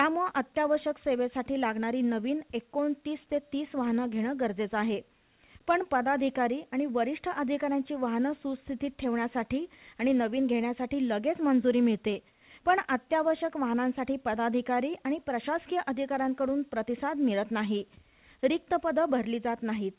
त्यामुळं अत्यावश्यक सेवेसाठी लागणारी नवीन एकोणतीस ते तीस वाहनं घेणं गरजेचं आहे पण पदाधिकारी आणि वरिष्ठ अधिकाऱ्यांची वाहनं सुस्थितीत ठेवण्यासाठी आणि नवीन घेण्यासाठी लगेच मंजुरी मिळते पण अत्यावश्यक वाहनांसाठी पदाधिकारी आणि प्रशासकीय अधिकाऱ्यांकडून प्रतिसाद मिळत नाही रिक्त पदं भरली जात नाहीत